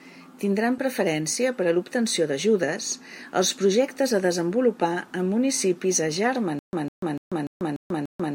Tindran preferència per a l'obtenció d'ajudes, els projectes a desenvolupar en municipis agermanats